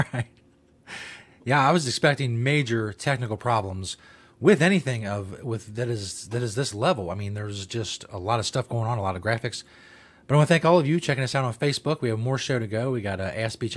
right. Yeah, I was expecting major technical problems with anything of with that is that is this level. I mean, there's just a lot of stuff going on, a lot of graphics. But I want to thank all of you checking us out on Facebook. We have more show to go. We got uh, Ask Beach